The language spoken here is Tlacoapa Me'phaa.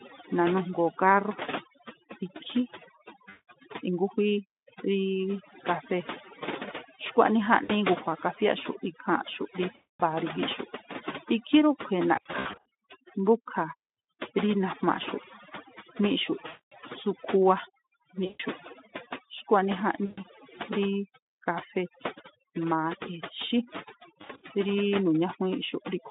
nanújngoo kárrú, ikhí i̱ngújuíí ríí kafée̱. Xkua̱ꞌnii jaꞌnii i̱gu̱jua̱ kafiáꞌxu̱ꞌ ikháa̱nꞌxu̱ꞌ rí khúba̱a rígíꞌxu̱ꞌ. Ikhí rúꞌkhui̱ na̱ꞌkha̱ mbúkha̱a̱ rí najma̱ꞌxu̱ꞌ jmíꞌxu̱ꞌ tsú khúwá jmíꞌxu̱ꞌ. Xkua̱ꞌnii jaꞌnii rí kafée̱, jma̱a exí rí nu̱ñájuíínꞌxu̱ꞌ rí